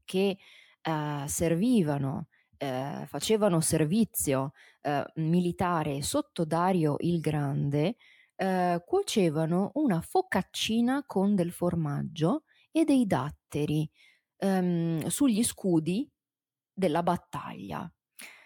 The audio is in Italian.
che eh, servivano eh, facevano servizio eh, militare sotto Dario il Grande, eh, cuocevano una focaccina con del formaggio e dei datteri ehm, sugli scudi della battaglia.